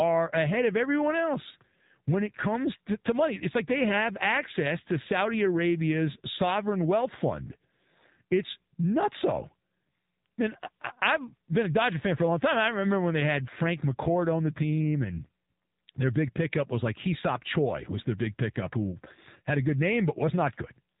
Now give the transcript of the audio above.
are ahead of everyone else when it comes to, to, money. It's like they have access to Saudi Arabia's sovereign wealth fund. It's nutso man, I've been a Dodger fan for a long time. I remember when they had Frank McCourt on the team, and their big pickup was like Hee-Seop Choi was their big pickup, who had a good name but was not good,